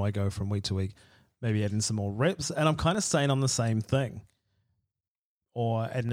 I go from week to week, maybe adding some more reps, and I'm kind of staying on the same thing or adding